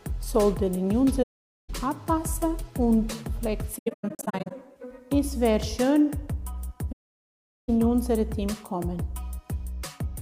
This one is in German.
sollten in unserem anpassen und flexibel sein. Es wäre schön, in unser Team kommen.